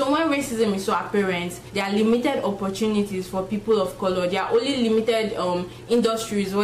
so when racism is so apparent there are limited opportunities for people of color there are only limited um, industries where